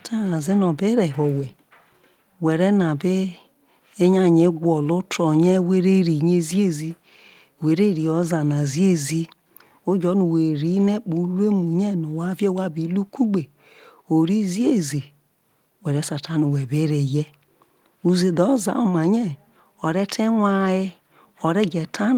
te̱ nyaze no̱ o̱be reho̱ owhe̱ whe̱ re̱ nabe nya ye gwolo oto̱ ye̱ whe re ri ye ziezi whe re ri oza na ziezi oje no who ri no̱ ekpọ uluemu je̱ no̱ whe bi luku gbe ori ziezi were sai fa no̱ whe̱ re̱ sai fa no̱ whe̱ be reye uze dhe oza oma ye̱ ore̱ te nwa aye o̱re̱ je̱ tano̱